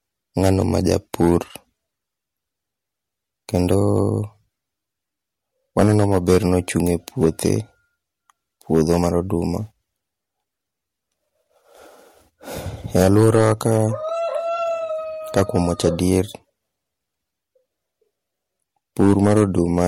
ngáno ma japur, kendo waneno maber ni ochung' e puothe, puodho mar oduma. E alworawa ka ka kuom wacho adier, pur mar odum